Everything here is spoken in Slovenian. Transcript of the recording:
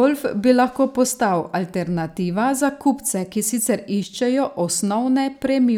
Golf bi lahko postal alternativa za kupce, ki sicer iščejo osnovne premium